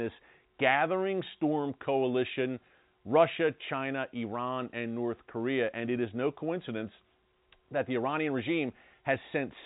this gathering storm coalition Russia, China, Iran, and North Korea. And it is no coincidence that the Iranian regime has sent